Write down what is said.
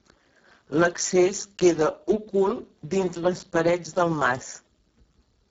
L'accés queda ocult dins les parets del mas.